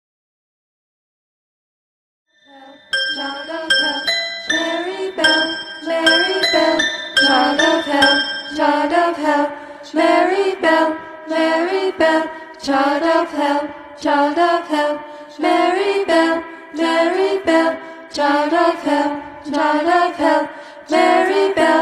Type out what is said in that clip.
child of help, child of help, Mary Bell, Mary Bell, child of help, child of help, Mary Bell,